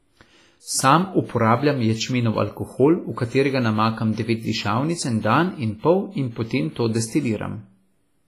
Sam uporabljam ječmenov alkohol, v katerega namakam devet dišavnic en dan in pol in potem to destiliram.